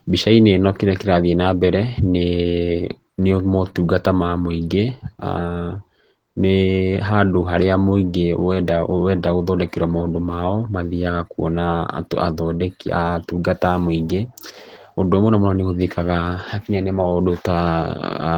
Mbica-inĩ ĩno kĩrĩa kĩrathiĩ na mbere nĩ motungata ma mũingĩ, aah nĩ handũ harĩa mũingĩ wenda gũthondekerwo maũndũ mao mathiaga kũona athondeki, atungata a mũingĩ. Ũndũ ũyũ mũno mũno nĩũhũthĩkaga hakinya nĩ maũndũ ta